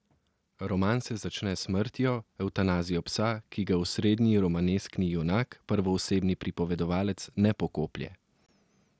Roman se začne s smrtjo, evtanazijo psa, ki ga osrednji romaneskni junak, prvoosebni pripovedovalec, ne pokoplje.